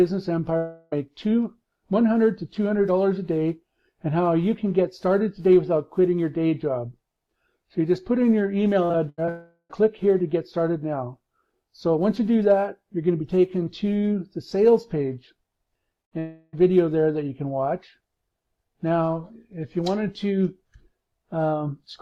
business empire make two, 100 to $200 a day and how you can get started today without quitting your day job. So you just put in your email address click here to get started now. So once you do that, you're going to be taken to the sales page. And video there that you can watch. Now, if you wanted to um,